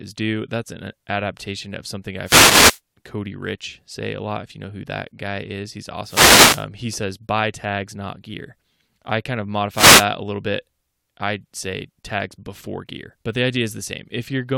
is due. That's an adaptation of something I've heard Cody Rich say a lot. If you know who that guy is, he's awesome. Um, he says, buy tags, not gear. I kind of modified that a little bit I'd say tags before gear. But the idea is the same. If you're